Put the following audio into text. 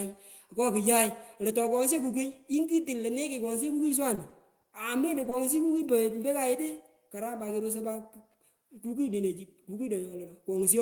ngo kuyai tokwaghsho kukui ingutu lo nenyu kekwoghsheo kukuyu swanu amento kwoghshiyi kukuyu poghet mpo kayete karam pat kerosoi lo kukudinechi kukudonyo lokwoghsheo